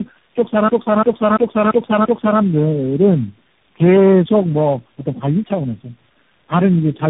쪽 사람들은 계속 뭐 어떤 관리 차원에서 다른 이제 잘